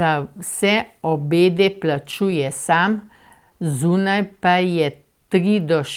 Za vse obede plačuje sam, zunaj pa je tri do